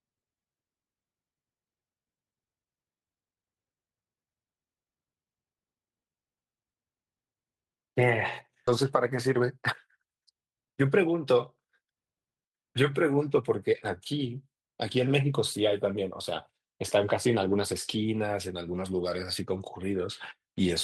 Eh. entonces para qué sirve? Yo pregunto, Yo pregunto porque aquí, aquí en México sí hay también, o sea, están casi en algunas esquinas, en algunos lugares así concurridos, y es